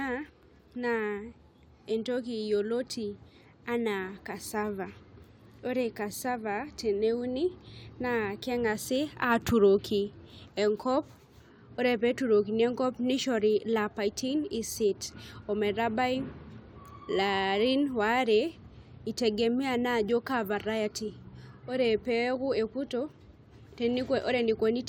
Ena naa entoki yioloti anaa cassava. Ore cassava teneuni, naa keng'asi aturoki enkop, ore peturokini enkop nishori lapaitin isiet ometabai ilarin waare, itegemea naajo kaa variety. Ore peeku ekuto, ore eikoni